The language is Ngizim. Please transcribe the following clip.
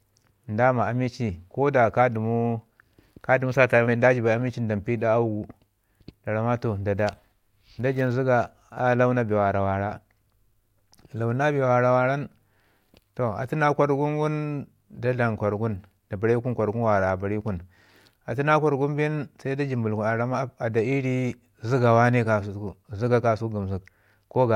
nda ma ami li koda ka dəmu ka dumu ka dəmu ka dumu sata ami ci da jibayi ami li nda mpi ii ɗa auu gu da ramma toh da da. Da jin zəga u lawan bee mi wara wara launina be mi wara waran to atu na kwargungun da bari kun atu na kwargun bin se da jimbili kun da ramma a da i ri zəga kasau gəmsək ko